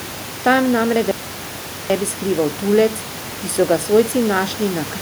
Ta je namreč sebi skrival tulec, ki so ga svojci našli na